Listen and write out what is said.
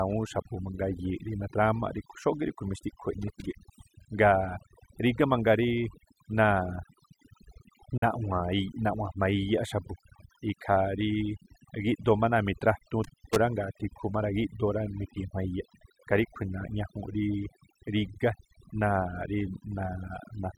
rawúúnꞌ xa̱bu̱ mangaa yi̱i̱ꞌ rí natrámáꞌ, ríꞌkhu̱ xógíꞌ ríꞌkhu̱ mixtikhuu e̱ꞌni xúgi̱ꞌ. Ngaa rígá mangaa rí náa̱ naꞌwa̱a̱n ii naꞌwa̱a̱n jma̱a iyaꞌ xa̱bu̱ ikhaa rí gíꞌdoo máa náa̱ mitratuun rá ngaa̱ tikhuu má ra̱gíꞌdoo rá migi̱i̱n jma̱a iyaꞌ ikhaa ríꞌkhui̱ ñajuunꞌ rí rígá, náa̱ rí